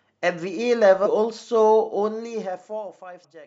at the A levels also only have four or five subjects